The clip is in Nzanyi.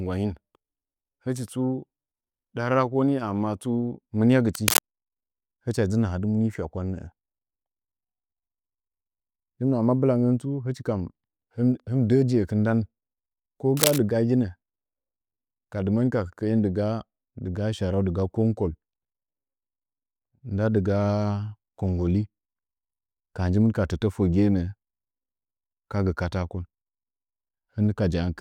gwangngguangyin hɨchi tsu darrako ni amma tsu mɨnyagɨchi hicha shi nahaya aka muni fyakwan, hin naha mabilangən tsu hɨnə mɨ dəə jekin ndan ko ga’a tsu hɨnə mɨ dəə jekin ndan ko ga’a dɨgahagɨnə a himiu ka dʒɨkin digaha sarou, digaha belel nda dɨgaha konngoli kaha njimin ka tətə fegiye ka gə katakon hin ka jaankɨn